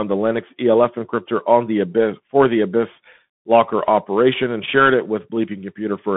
the Linux ELF encryptor on the Abyss for the Abyss locker operation and shared it with Bleeping Computer for